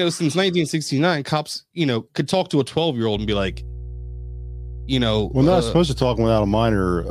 know, since 1969, cops you know could talk to a 12 year old and be like, you know, we're not uh, supposed to talk without a minor.